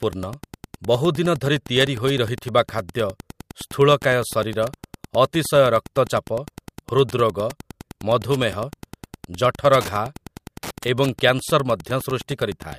ବହୁଦିନ ଧରି ତିଆରି ହୋଇ ରହିଥିବା ଖାଦ୍ୟ ସ୍ଥୁଳକାୟ ଶରୀର, ଅତିଶୟ ରକ୍ତଚାପ, ହୃଦ୍ ରୋଗ, ମଧୁମେହ, ଜଠର ଘା ଏବଂ କ୍ୟାନସର ମଧ୍ୟ ସୃଷ୍ଟି କରିଥାଏ ।